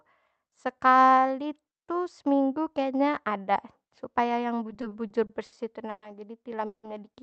sekali tuh seminggu kayanya ada. Supaya yang bujur- bujur bersih tu nah. Jadi tilamnya